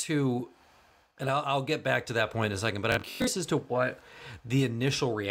to, and I'll, I'll get back to that point in a second. But I'm curious as to what the initial